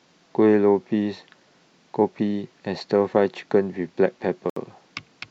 Kuih Lopes Kopi and Stir Fry Chicken with Black Pepper